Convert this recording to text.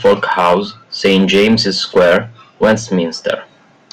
House, Saint James's Square, Westminster.